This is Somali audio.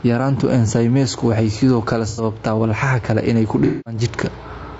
Yaraanta ensaymesku waxay sidoo kale sababtaa walxaha kale inay ku jidhka.